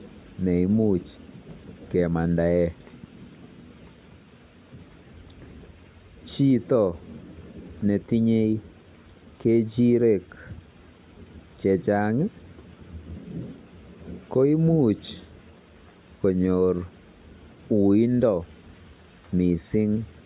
nemuch kemandae. Chito netinye kechirek chechang koimuch konyor uindo mising